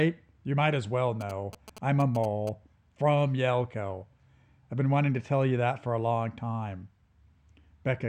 right? you might as well know I'm a mole from Yelko. I've been wanting to tell you that for a long time. Becca